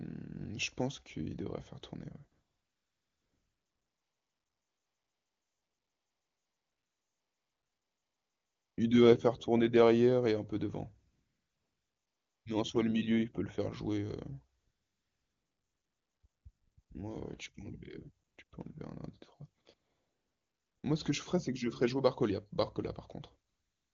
je pense qu'il devrait faire tourner, ouais. Il devrait faire tourner derrière et un peu devant. Mais en soi, le milieu, il peut le faire jouer. euh, Moi, ouais, tu peux enlever, euh, tu peux enlever un, un des trois. Moi, ce que je ferais, c'est que je ferais jouer Barcolia, Barcola, par contre.